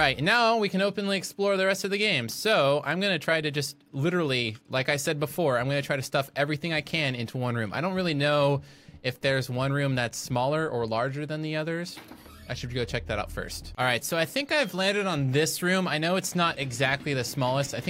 right, now we can openly explore the rest of the game. So I'm gonna try to just literally, like I said before, I'm gonna try to stuff everything I can into one room. I don't really know if there's one room that's smaller or larger than the others. I should go check that out first. All right, so I think I've landed on this room. I know it's not exactly the smallest. I think